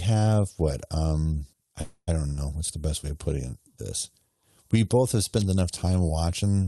have what, um, I don't know. What's the best way of putting this? We both have spent enough time watching